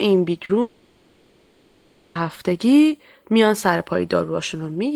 این بیگ روم هفتگی میان سر پای داروهاشون رو